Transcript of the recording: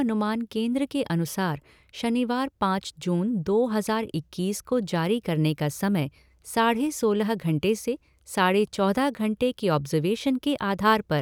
पूर्वानुमान केंद्र के अनुसार शनिवार पाँच जून दो हज़ार इक्कीस को जारी करने का समयः साढ़े सोलह घंटे से साढ़े चोदह घंटे के ऑब्ज़र्वेशन के आधार पर